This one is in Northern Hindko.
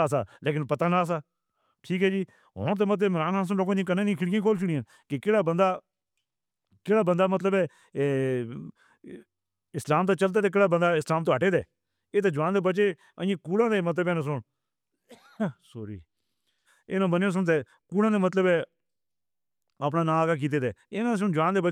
سی لیکن پتہ نہ سی۔ ٹھیک ہے جی، تہاڈے لوگاں نے کنئی کھڑکی کھولی ہے کہ کڈھا بندہ۔ کڈھا بندہ مطلب ہے اسلام دا چلن۔ باندا اسلام تو ہٹے دے۔ ایہ تاں جوان تو بچے ہی کُڑا نہیں مطلب۔ سوری انہاں نے کُڑا نہیں مطلب ہے۔ اپنا نہ کیتے سن۔ انہاں نے جوان بچے